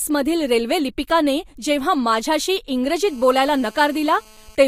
पॅरिसमधील रेल्वे लिपिकाने जेव्हा माझ्याशी इंग्रजीत बोलायला नकार दिला